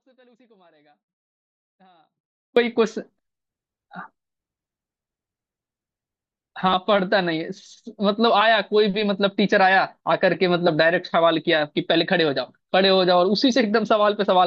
सबसे कोई कुछ हाँ पढ़ता नहीं है स- मतलब आया कोई भी मतलब टीचर आया आकर के मतलब डायरेक्ट सवाल किया कि पहले खड़े हो जाओ खड़े हो जाओ और उसी से एकदम सवाल पे सवाल